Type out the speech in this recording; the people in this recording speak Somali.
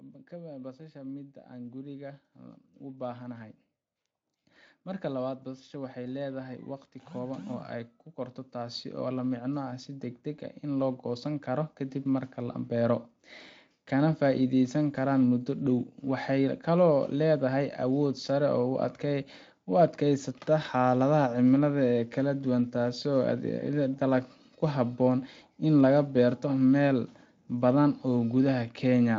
ka badsado midda aan guriga u baahanahay. Marka labaad, basasha waxay leedahay waqti kooban oo ay ku korto taasoo la micno ah in aan si degdeg ah u goosan karo ka dib marka aan beero, kana faa’iideysan karo muddo dhow. Waxay kaloo leedahay awood sare oo u adkeysata xaaladaha cimilada ee kala duwan, taasoo ka dhigaysa dalag ku habboon in laga beerto meelo badan oo gudaha Kenya